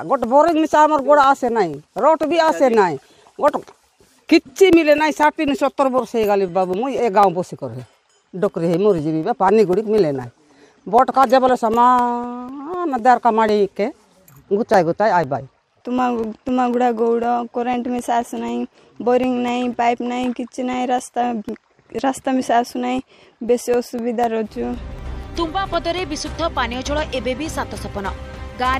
गोट boring मिसा आम गोड़ आसे ना रोड भी आसे ना गोट किच्छे मिले ना षाठी सत्तर वर्ष हो गली बाबू मुई ए गाँव बस कहे डोकरी मरी जीवी बा पानी गुड़िक मिले ना बट काजे बोले समान दर का माड़ी के गुचाई गुचाई आई बाई तुमा तुमा गुड़ा गौड़ करेन्ट में सास नहीं बोरिंग नहीं पाइप नहीं किच्छे नहीं रास्ता रास्ता में सासु नहीं बेस असुविधा रोचू ତୁମ୍ବାପଦରେ ବିଶୁଦ୍ଧ ପାନୀୟ ଜଳ ଏବେ ବି ସାତ ସପନ ଗାଁରେ